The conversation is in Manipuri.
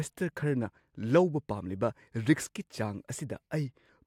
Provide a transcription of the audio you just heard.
ꯏꯟꯚꯦꯁꯇꯔ ꯈꯔꯅ ꯂꯧꯕ ꯄꯥꯝꯂꯤꯕ ꯔꯤꯁꯛꯀꯤ ꯆꯥꯡ ꯑꯁꯤꯗ ꯑꯩ